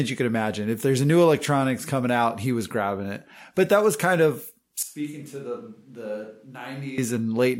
that you could imagine. If there's a new electronics coming out, he was grabbing it. But that was kind of speaking to the the 90s and late